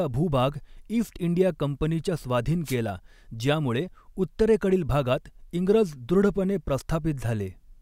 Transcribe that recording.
भूभाग East India कंपनीच्या स्वाधीन केला ज्यामुळे उत्तरेकडील भागात इंग्रज दृढपणे प्रस्थापित झाले.